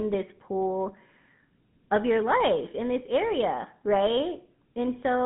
this pool of your life, in this area, right? And